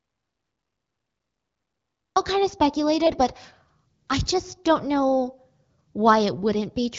all kind of speculated, but I just don't know why it wouldn't be